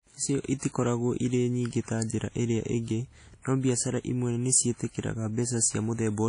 Icio itikoragwo irĩ nyingĩ ta njĩra iria ingĩ, no biacara imwe nĩ ciĩtĩkagĩra mbeca cia mũthemba